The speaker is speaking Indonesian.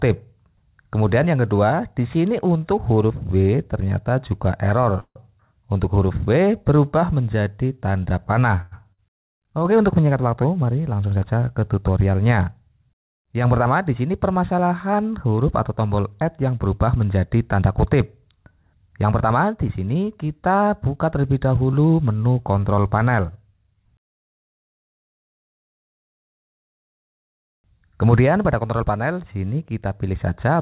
Kemudian yang kedua, di sini untuk huruf W ternyata juga error. Untuk huruf W berubah menjadi tanda panah. Oke, untuk menyingkat waktu, mari langsung saja ke tutorialnya. Yang pertama di sini permasalahan huruf atau tombol add yang berubah menjadi tanda kutip. Yang pertama di sini kita buka terlebih dahulu menu kontrol panel. Kemudian pada kontrol panel sini kita pilih saja